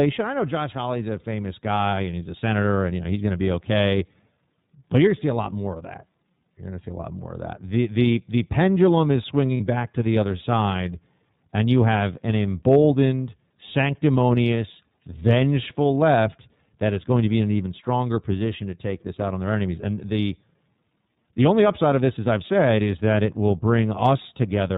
I know Josh Hawley's a famous guy and he's a senator and you know he's going to be okay. But you're going to see a lot more of that. You're going to see a lot more of that. The the the pendulum is swinging back to the other side and you have an emboldened, sanctimonious, vengeful left that is going to be in an even stronger position to take this out on their enemies. And the the only upside of this, as I've said, is that it will bring us together